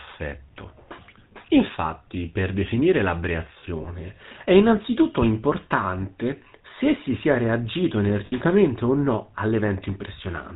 dell'affetto Infatti, per definire l'abreazione, è innanzitutto importante se si sia reagito energicamente o no all'evento impressionante.